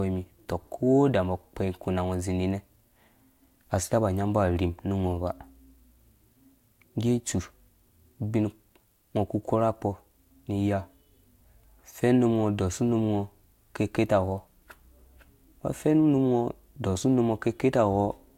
ni mi tɔh koda mbɔ kpɛ̃kunangɔ ku zĩ ninɛ asi taba nga mbɔ artim nu ngɔ ba ngge tsu ubin ngɔ mbɔ ku korha kponi iya fennum ngɔ dɔsu unum ngɔ keketawɔ ba fennum ngɔ o su umum ngɔ keketewa